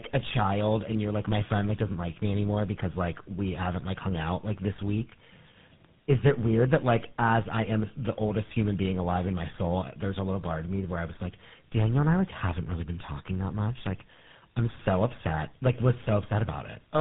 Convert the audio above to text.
a child and you're like my friend like doesn't like me anymore because like we haven't like hung out like this week. Is it weird that like as I am the oldest human being alive in my soul, there's a little part of me where I was like, Daniel and I like haven't really been talking that much. Like I'm so upset. Like was so upset about it. Oh